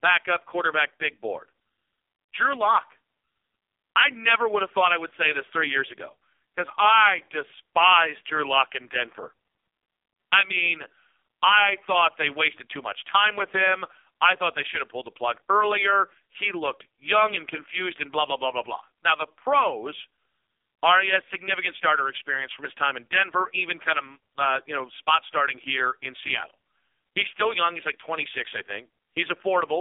backup quarterback big board. Drew Lock. I never would have thought I would say this three years ago because I despise Drew Lock in Denver. I mean, I thought they wasted too much time with him. I thought they should have pulled the plug earlier. He looked young and confused and blah, blah, blah, blah, blah. Now, the pros are he has significant starter experience from his time in Denver, even kind of, uh, you know, spot starting here in Seattle. He's still young. He's like 26, I think. He's affordable